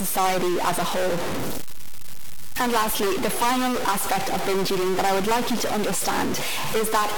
society as a whole. And lastly, the final aspect of binge eating that I would like you to understand is that